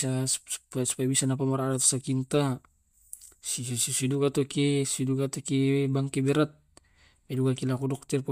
bisa, supaya bisa dapat paramai sakinta. Si si si duka to ki sisidukatoki bangke berat, sidukaki la kodok la